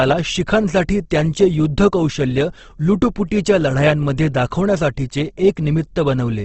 शिखांसाठी त्यांचे युद्धकौशल्य लुटुपुटीच्या लढायांमध्ये दाखवण्यासाठीचे एक निमित्त बनवले.